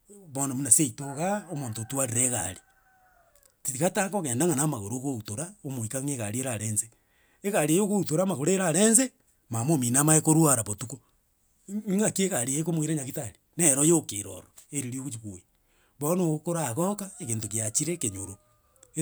bono buna seito iga, omonto otwarire egari, tiga takogenda ng'a na amagoro ogoutora, omoika ng'a egari erare nse. Egari eywo ogoutora amagoro erare nse, mama omino amanye korwara botuko, ng'aki egari eye ekomoira nyagitari, nero yoka ero ororo ereri ogochi kwoyi. Bono okoragoka egento giachire ekenyoro,